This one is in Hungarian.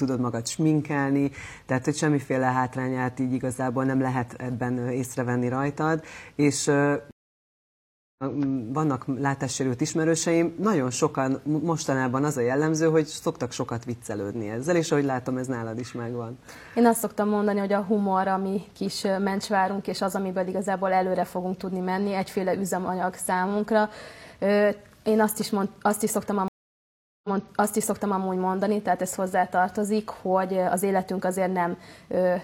tudod magad sminkelni, tehát hogy semmiféle hátrányát így igazából nem lehet ebben észrevenni rajtad, és vannak, vannak látássérült ismerőseim, nagyon sokan mostanában az a jellemző, hogy szoktak sokat viccelődni ezzel, és ahogy látom, ez nálad is megvan. Én azt szoktam mondani, hogy a humor, ami kis mencsvárunk, és az, amiből igazából előre fogunk tudni menni, egyféle üzemanyag számunkra, én azt is, mond, azt is szoktam amúgy mondani, tehát ez hozzátartozik, hogy az életünk azért nem ö,